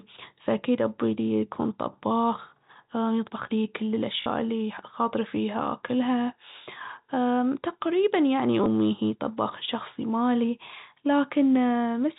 فأكيد أبي ليي يكون طباخ أ- يطبخ لي كل الأشياء اللي خاطري فيها آكلها. امم تقريباً يعني امي هي الطباخ الشخصي مالي، لكن